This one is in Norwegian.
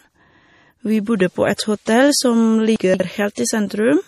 Vi bodde på et hotell som ligger helt i sentrum.